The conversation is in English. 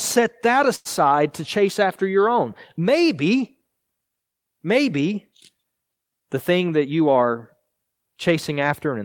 set that aside to chase after your own. Maybe, maybe the thing that you are chasing after and